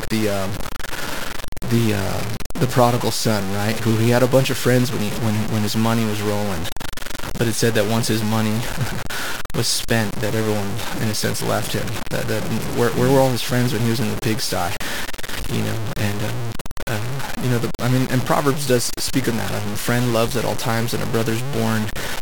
the um, the uh, the prodigal son, right? Who he had a bunch of friends when he when when his money was rolling, but it said that once his money was spent, that everyone in a sense left him. That that where where were mm. all his friends when he was in the pigsty? You know, and um, uh, you know the I mean, and Proverbs does speak on that. And a friend loves at all times, and a brother's born